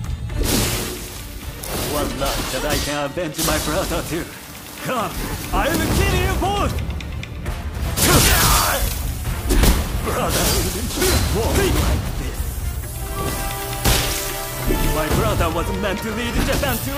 One life that I can avenge my brother too. Come, I will kill you both! Brother, war like this. My brother was meant to lead Japan to